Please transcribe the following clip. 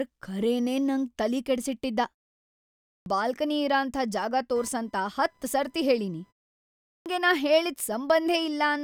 ಖರೇನೇ ನಂಗ್‌ ತಲಿ ಕೆಡಸಿಟ್ಟಿದ್ದಾ. ಬಾಲ್ಕನಿ ಇರಅಂಥಾ ಜಾಗಾ ತೋರ್ಸಂತ ಹತ್‌ ಸರ್ತಿ ಹೇಳಿನಿ. ಅವ್ನಿಗಿ ನಾ ಹೇಳಿದ್ದ್‌ ಸಂಬಂಧೇ ಇಲ್ಲ